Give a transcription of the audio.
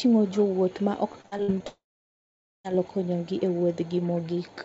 mating'o jowuoth ma ok kal nyalo konyogi e wuodhgi mogik.